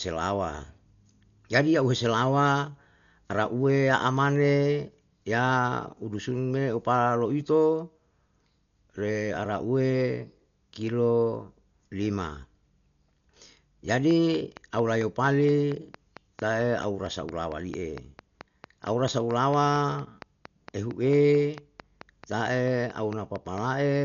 heselawa, jadi au heselawa rauwe amane ya udusun me opa leito, re arauwe kilo lima, jadi aula yo pale tae aura sali'e, aura saulawa ehu'e auna papalae